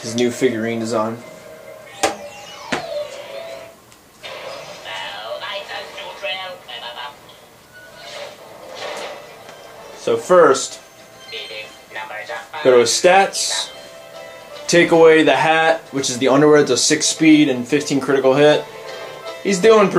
his new figurine design. So first, go to his stats. Take away the hat, which is the underwear. It's a six speed and 15 critical hit. He's doing